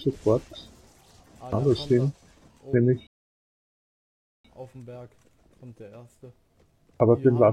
sofort Anders stehen. Nämlich. Auf dem Berg kommt der erste. Aber den ja,